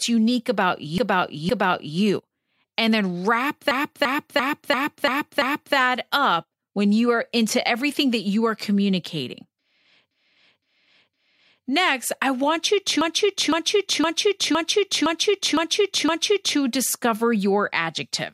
unique about you? And then wrap that up when you are into everything that you are communicating. Next, I want you to discover your adjectives.